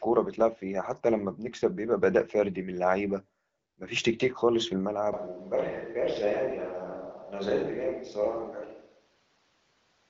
كورة بتلعب فيها حتى لما بنكسب بيبقى بأداء فردي من اللعيبة ما فيش تكتيك خالص في الملعب وامبارح كانت كارثة يعني أنا أنا زعلت جامد الصراحة امبارح